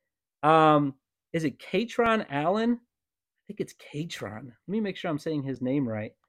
Um, is it Kaytron Allen? I think it's Kaytron. Let me make sure I'm saying his name right.